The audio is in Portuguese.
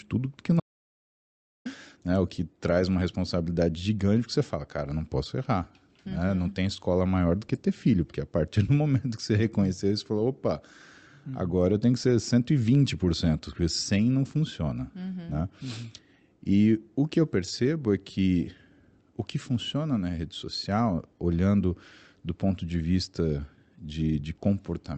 tudo do que nós Né? O que traz uma responsabilidade gigante que você fala, cara, não posso errar. Né? Uhum. Não tem escola maior do que ter filho, porque a partir do momento que você reconheceu você falou, opa, Uhum. Agora eu tenho que ser 120%, porque 100 não funciona. Uhum. Né? Uhum. E o que eu percebo é que o que funciona na rede social, olhando do ponto de vista de, de comportamento,